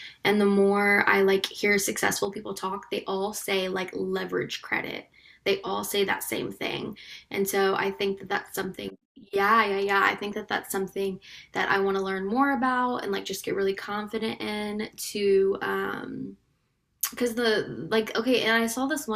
and the more I like hear successful people talk, they all say like leverage credit. They all say that same thing. And so I think that that's something, yeah, yeah, yeah. I think that that's something that I want to learn more about and like just get really confident in to, um, because the like okay and i saw this one